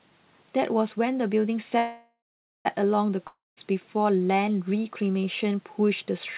that was when the building sat along the coast before land reclamation push the